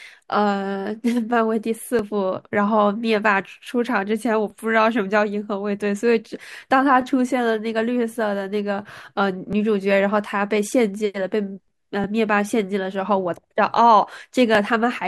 呃 漫威第四部，然后灭霸出出场之前，我不知道什么叫银河卫队，所以只当他出现了那个绿色的那个呃女主角，然后她被献祭了，被呃灭霸献祭了之后，我才知道哦，这个他们还